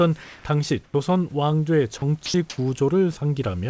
당시 조선 왕조의 정치 구조를 상기라면